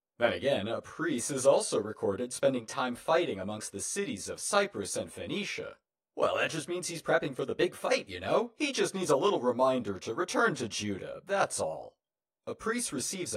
Then again, Apries is also recorded spending time fighting amongst the cities of Cyprus and Phoenicia, well, that just means he's prepping for the big fight, you know? He just needs a little reminder to return to Judah, that's all. Apries receives a